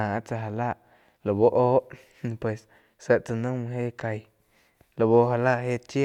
náh chá já lau óh tse tzá naum éh caíh lau já já éh chía